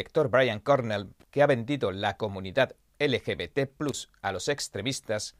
director Brian Cornell, que ha vendido la comunidad LGBT a los extremistas,